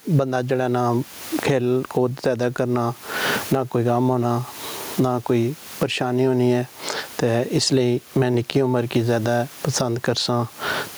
بندہ جیڑا نا کھیل کود زیادہ کرنا, نہ کوئی غم ہونا نہ کوئی پریشانی ہونی اے تہ اس لئی میں نکّی عمر کی زیادہ پسند کرساں